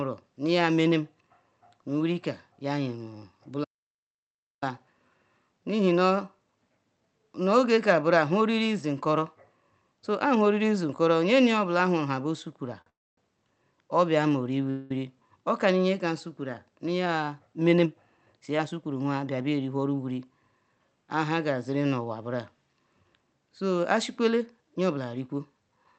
nwero nu yaa yaa menem nu wurikam ayeru Ihenu ogekam nbiran, nhaoriri zi nkoro so kpa nha-oriri ndi nkoro nyenuyeobula nhuru-habesukura obia mooriwuru, okanu nyekam nsukura nuya mene siya sukuru nwaa bia berihuruwuri ha Ihegaruziri nu onwa nbran so Ashikwole nyeobula gweru